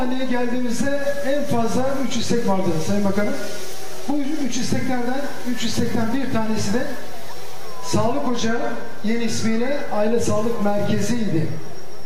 mahalleye geldiğimizde en fazla üç istek vardı Sayın Bakanım. Bu üç isteklerden, üç istekten bir tanesi de Sağlık Ocağı yeni ismiyle Aile Sağlık Merkezi'ydi.